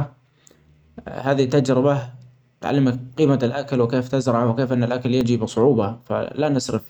هذه تجربة تعلمك قيمة الأكل وكيف تزرع ، وكيف أن الأكل يجي بصعوبة ف-لا نسرف فية.